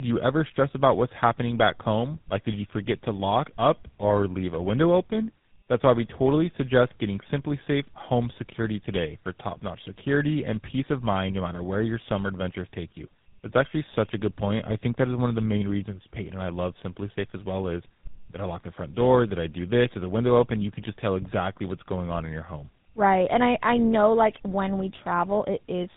do you ever stress about what's happening back home? Like, did you forget to lock up or leave a window open? That's why we totally suggest getting SimpliSafe Home Security today for top notch security and peace of mind no matter where your summer adventures take you. That's actually such a good point. I think that is one of the main reasons Peyton and I love SimpliSafe as well is did I lock the front door? Did I do this? Is a window open? You can just tell exactly what's going on in your home. Right. And I, I know like when we travel, it is